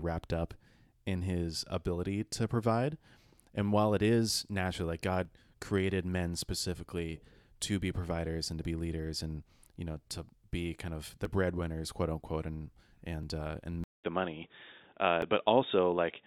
wrapped up in his ability to provide. And while it is naturally, like God created men specifically to be providers and to be leaders and, you know, to be kind of the breadwinners, quote unquote, and, and, uh, and make the money. Uh, but also, like,